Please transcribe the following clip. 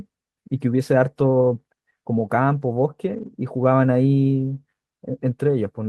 y que hubiese harto como campo, bosque, y jugaban ahí en- entre ellos. Pues